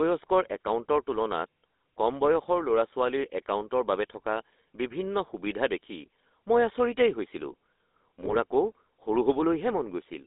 প্ৰাপ্তবয়স্কৰ একাউণ্টৰ তুলনাত কম বয়সৰ ল’ৰা-ছোৱালীৰ একাউণ্টৰ বাবে থকা বিভিন্ন সুবিধা দেখি মই আচৰিতেই হৈছিলোঁ। মোৰ আকৌ সৰু হ'বলৈহে মন গৈছিল।